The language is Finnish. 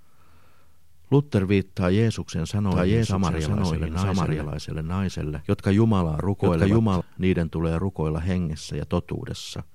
Luther viittaa Jeesuksen sanoihin samarialaiselle naiselle, jotka Jumalaa rukoilevat, niiden tulee rukoilla hengessä ja totuudessa,